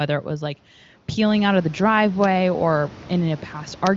whether it was like peeling out of the driveway or in a past